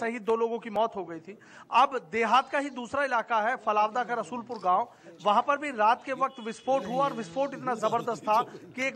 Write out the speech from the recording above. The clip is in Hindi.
सहित दो लोगों की मौत हो गई थी अब देहात का ही दूसरा इलाका है फलावदा का रसूलपुर गांव वहां पर भी रात के वक्त विस्फोट हुआ और विस्फोट इतना जबरदस्त था कि एक